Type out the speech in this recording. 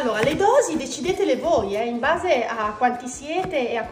allora, le dosi decidetele voi, eh, in base a quanti siete e a